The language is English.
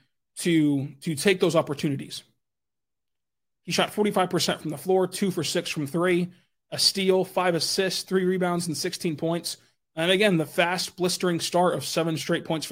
to to take those opportunities. He shot 45% from the floor, two for six from three, a steal, five assists, three rebounds, and 16 points. And again, the fast, blistering start of seven straight points for